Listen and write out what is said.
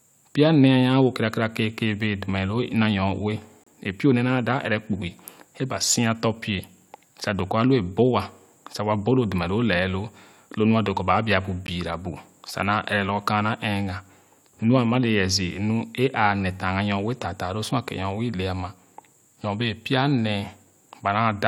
nya nee amyan na kɛra kɛra keekee bee demɛ lòo e ina nyoue e pio nee na da ɛrɛ kpugi e ba sia tɔn pie sa doo kɔ elu e bo wa sa wa bo lu demɛloo lɛɛ loo. Lo nɔa doo kɔ baa bua bu bira bu sa naa ɛrɛ lorgor kaana ɛɛgah nua ama le ye zü nu e aale tange nyo ue taataa lao sor a ke nyoue o le am nyo bee pya nee ba naa dap